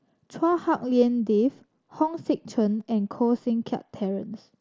Chua Hak Lien Dave Hong Sek Chern and Koh Seng Kiat Terence